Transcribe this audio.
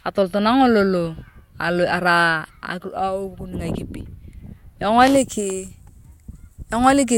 atolot nangolol arai awoukun ngakipi engoliki engoliki